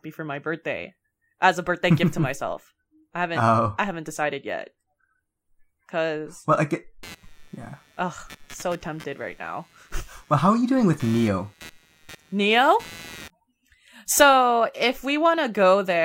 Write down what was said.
for my birthday as a birthday gift to myself. I haven't. Oh. I haven't decided yet. Cause well, I get. Yeah. Ugh so tempted right now. well, how are you doing with Nioh? Nioh? So, if we want to go